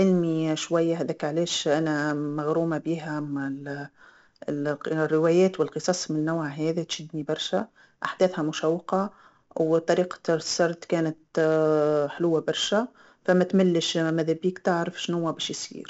علمي شويه هذاك علاش أنا مغرومه بيها الق- الروايات والقصص من النوع هاذي تشدني برشا، أحداثها مشوقه وطريقة السرد كانت حلوه برشا فماتملش مذابيك تعرف شناوا باش يصير.